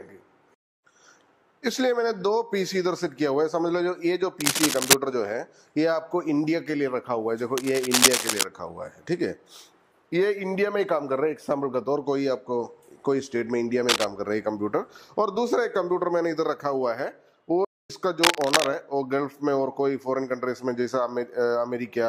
करेंगे इसलिए मैंने दो पीसी इधर सेट किया हुआ है समझ लो जो ये जो पीसी कंप्यूटर जो है ये आपको इंडिया के लिए रखा हुआ है देखो ये इंडिया के लिए रखा हुआ है ठीक है ये इंडिया में ही काम कर रहा है एग्जाम्पल का तौर कोई आपको कोई स्टेट में इंडिया में काम कर रहा है कंप्यूटर और दूसरा एक कंप्यूटर मैंने इधर रखा हुआ है वो जिसका जो ऑनर है वो गल्फ में और कोई फॉरेन कंट्रीज में जैसा अमेरिका